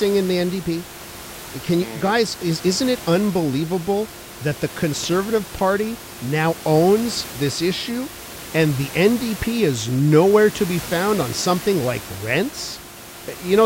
Singh and the NDP. Eh, can you mm. guys is isn't it unbelievable that the Conservative Party now owns this issue? and the NDP is nowhere to be found on something like rents you know